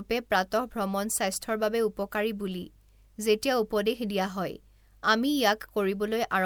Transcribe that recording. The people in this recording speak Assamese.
পাতঃভ্ৰমণ স্বাস্থ্যৰ বাবে উপকাৰী বুলি যেতিয়া উপদেশ দিয়া হয় আমি ইয়াক কৰিবলৈ